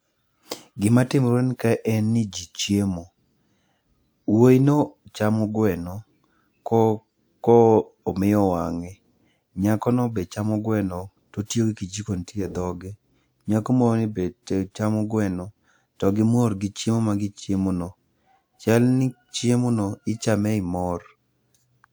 Gi matimore kae en ni ji chiemo. Wuoyino chamo gweno, komiyo wang'e. Nyakono be chamo gweno totiyo gi kijiko nitie e dhoge, nyako moroni be chamo gweno, to gimor gi chiemo ma gichiemono. Chalni chiemo no ichame ei mor.